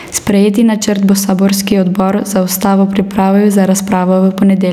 Sprejeti načrt bo saborski odbor za ustavo pripravil za razpravo v ponedeljek.